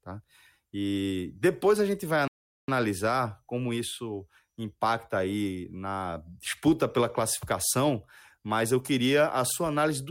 tá? E depois a gente vai analisar como isso impacta aí na disputa pela classificação, mas eu queria a sua análise do